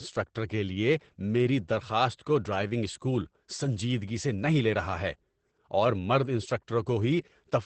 instructor کے لیے میری درخواست کو ڈرائیونگ اسکول سنجیدگی سے نہیں لے رہا ہے اور مرد انسٹرکٹروں کو ہی